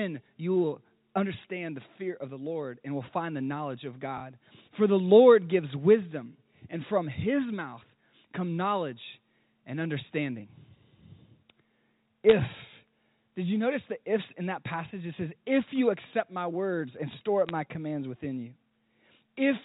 you will understand the fear of the Lord and will find the knowledge of God. For the Lord gives wisdom, and from his mouth come knowledge and understanding. If, did you notice the ifs in that passage? It says, If you accept my words and store up my commands within you, if